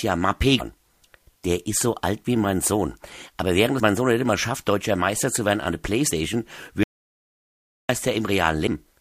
ja Mape geworden. Der ist so alt wie mein Sohn. Aber während mein Sohn nicht immer schafft, deutscher Meister zu werden an der Playstation, würde Weltmeister im realen Leben.